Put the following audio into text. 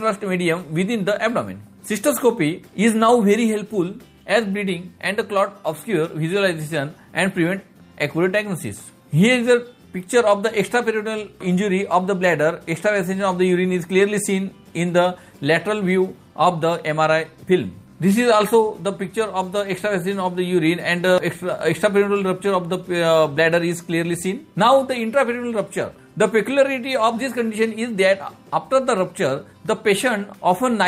medium within the abdomen. Cystoscopy is now very helpful as bleeding and the clot obscure visualization and prevent accurate diagnosis. Here is a picture of the extraperitoneal injury of the bladder. Extravasation of the urine is clearly seen in the lateral view of the MRI film. This is also the picture of the extravasation of the urine and the uh, extra, extraperitoneal rupture of the uh, bladder is clearly seen. Now the intraperitoneal rupture. The peculiarity of this condition is that after the rupture, the patient often